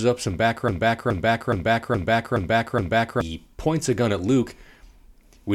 up some background he points a gun at Luke, which